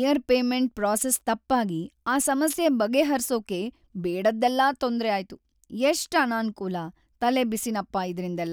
Payment process ತಪ್ಪಾಗಿ ಆ ಸಮಸ್ಯೆ ಬಗೆಹರ್ಸೋಕೆ ಬೇಡದ್ದೆಲ್ಲ ತೊಂದ್ರೆ ಆಯ್ತು. ಎಷ್ಟ್ ಅನಾನ್ಕೂಲ, ತಲೆಬಿಸಿನಪ್ಪ ಇದ್ರಿಂದೆಲ್ಲ.